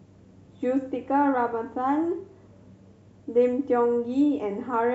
Juthika Ramanathan Lim Tiong Ghee and Haresh